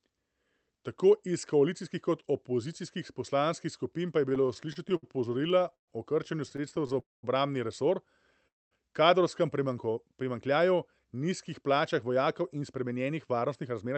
Tako iz koalicijskih kot opozicijskih poslanskih skupin pa je bilo slišati opozorila o krčenju sredstev za obrambni resor, kadrovskem primanjkljaju, nizkih plačah vojakov in spremenjenih varnostnih razmerah